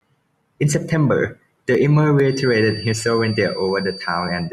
In September, the emir reiterated his sovereignty over the town and the